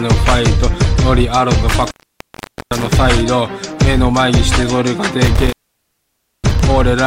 のファイトノリアロのフサイド目の前にしてゴルがで俺ら